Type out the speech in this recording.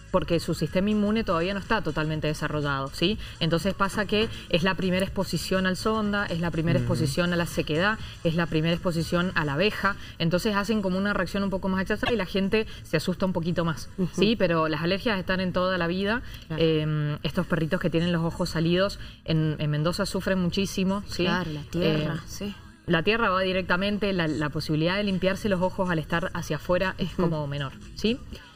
porque su sistema inmune todavía no está totalmente desarrollado, ¿sí? Entonces pasa que es la primera exposición al sonda, es la primera exposición a la sequedad, es la primera exposición a la abeja, entonces hacen como una reacción un poco más exacerbada y la gente se asusta un poquito más, ¿sí? Pero las alergias están en toda la vida, em, estos perritos que tienen los ojos salidos en, Mendoza sufren muchísimo, Claro, la tierra, em, sí la tierra va directamente, la, posibilidad de limpiarse los ojos al estar hacia afuera es como menor, ¿sí?